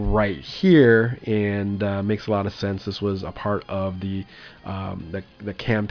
right here and uh, makes a lot of sense this was a part of the, um, the the campaign